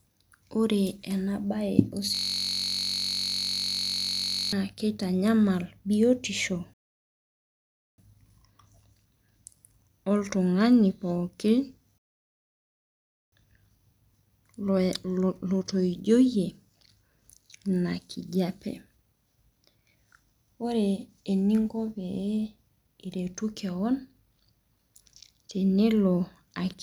Ore enabae naa kitanyamal biotisho, oltung'ani pooki lotoijoyie ina kijape. Ore eninko pee iretu keon, tenelo ake